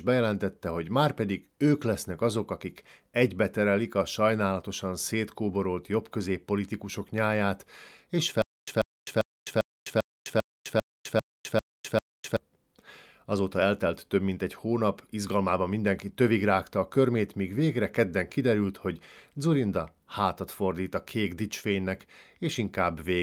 bejelentette, hogy már pedig ők lesznek azok, akik egybeterelik a sajnálatosan szétkóborolt jobbközép politikusok nyáját, és Azóta eltelt több mint egy hónap, izgalmában mindenki tövig rágta a körmét, míg végre kedden kiderült, hogy Zurinda hátat fordít a kék dicsfénynek, és inkább